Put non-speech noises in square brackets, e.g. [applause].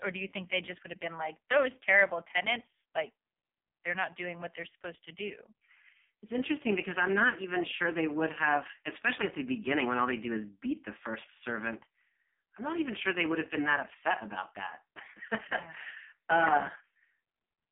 Or do you think they just would have been like, those terrible tenants, like they're not doing what they're supposed to do? It's interesting because I'm not even sure they would have, especially at the beginning when all they do is beat the first servant. I'm not even sure they would have been that upset about that. [laughs] yeah. uh,